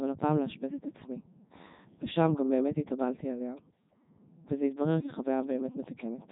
אבל הפעם לאשפז את עצמי. ושם גם באמת התאבלתי עליה, וזה התברר כחוויה באמת מתקנת.